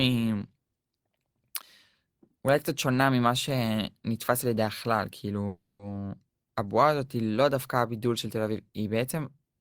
אולי קצת שונה ממה שנתפס על ידי הכלל כאילו הבועה הזאת היא לא דווקא הבידול של תל אביב, היא בעצם,